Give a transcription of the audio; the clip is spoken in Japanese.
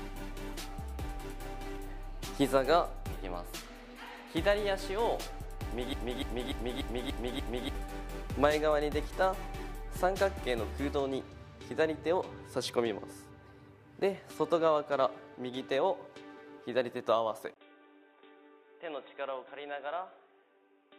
膝がいきます左足を右前側にできた三角形の空洞に左手を差し込みますで外側から右手を左手と合わせ手の力を借りながら